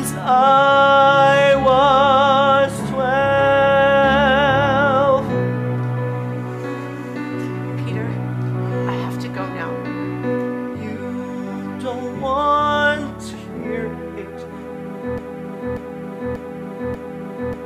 I